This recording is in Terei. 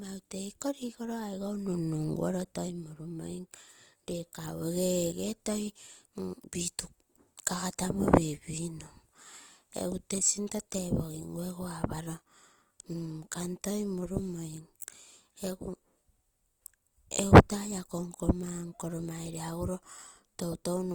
mau teiko rigoro aipou nunguro toi mum lee kau ege epe toi pituu kagatamo pipinum egu tee sinto tepogim egu aparoo mm kamo toi murumoim egu toi akoo nkoma uncle maire aguroo toutou